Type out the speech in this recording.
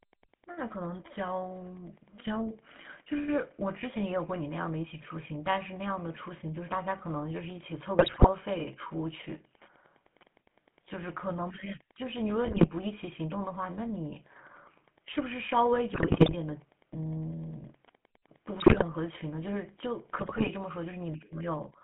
那可能交交，就是我之前也有过你那样的一起出行，但是那样的出行就是大家可能就是一起凑个车费出去，就是可能没有就是你如果你不一起行动的话，那你是不是稍微有一点点的嗯不是很合群呢？就是就可不可以这么说，就是你的朋友